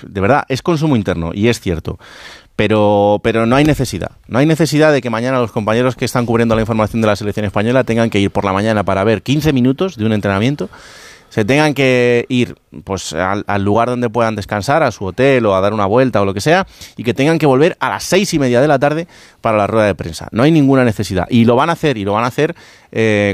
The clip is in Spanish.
de verdad, es consumo interno y es cierto. Pero, pero, no hay necesidad. No hay necesidad de que mañana los compañeros que están cubriendo la información de la selección española tengan que ir por la mañana para ver 15 minutos de un entrenamiento se tengan que ir pues, al, lugar donde puedan descansar, a su hotel o a dar una vuelta o lo que sea, y que tengan que volver a las seis y media de la tarde para la rueda de prensa. No hay ninguna necesidad. Y lo van a hacer, y lo van a hacer eh,